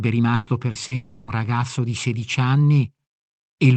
rimasto per sempre ragazzo di 16 anni e